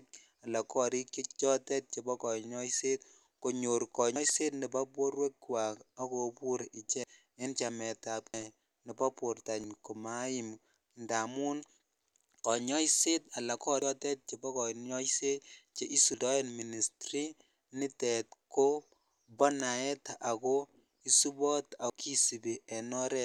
anan korik choton chebo kanyooiseet konyor kanyooiseet nebo borwekwak agobur icheket en chametabkee nebo bortonyin komaim ndamun kanyooiseet anan korik chotet chebo kanyooiseet che isuldoen ministri nitet kobonaet isubot kisibi en oret